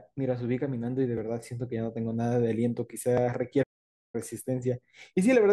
mira, subí caminando y de verdad siento que ya no tengo nada de aliento, quizás requiera resistencia. Y sí, la verdad